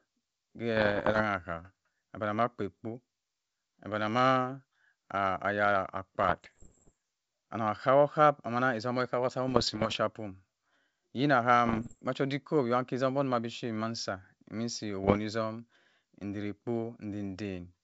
erangha-ha ayobongho akpe kpo ayok bono ma ayara akpat aniah ahap ohap ma etombok ehap ohap mah asi ma offiapium eyinaham cto odikop mank-ntima beh shep ensa mi nsi owoni otsum ntireh ekpo ntireh nten